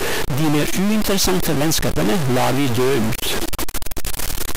De mer uinteressante vennskapene lar vi dø ut.